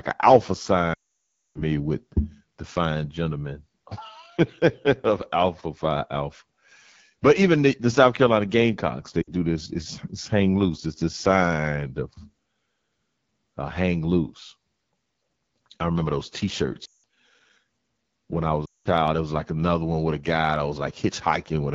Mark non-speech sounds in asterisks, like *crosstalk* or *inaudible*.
an alpha sign familiar with the fine gentleman *laughs* of alpha phi alpha but even the, the, south carolina gamecocks they do this it's, it's hang loose it's the sign of uh, hang loose i remember those t-shirts when i was child it was like another one with a guy that was like hitchhiking with